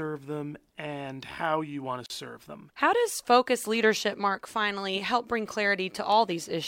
serve them, and how you want to serve them. How does focused leadership, Mark, finally help bring clarity to all these